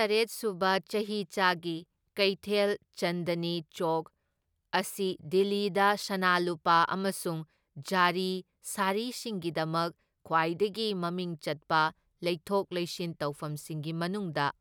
ꯁꯨꯕ ꯆꯍꯤꯆꯥꯒꯤ ꯀꯩꯊꯦꯜ ꯆꯟꯗꯅꯤ ꯆꯧꯛ ꯑꯁꯤ ꯗꯤꯜꯂꯤꯗ ꯁꯅꯥ ꯂꯨꯄꯥ ꯑꯃꯁꯨꯡ ꯖꯔꯤ ꯁꯥꯔꯤꯁꯤꯡꯒꯤꯗꯃꯛ ꯈ꯭ꯋꯥꯏꯗꯒꯤ ꯃꯃꯤꯡ ꯆꯠꯄ ꯂꯩꯊꯣꯛ ꯂꯩꯁꯤꯟ ꯇꯧꯐꯝꯁꯤꯡꯒꯤ ꯃꯅꯨꯡꯗ